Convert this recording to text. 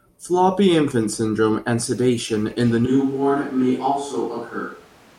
Floppy infant syndrome and sedation in the newborn may also occur.